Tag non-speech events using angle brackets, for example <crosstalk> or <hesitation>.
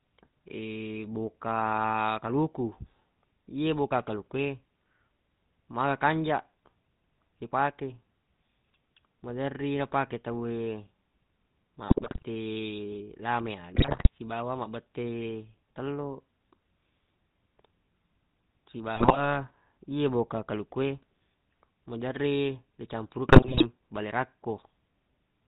<hesitation> boka kaluku ye boka kaluku e maka kanjaq ipake maderri napake tawwe mabbette lame aga sibawa mabbette tello sibawa ye boka kaluku e maderri nacampurukengngi bale rakko.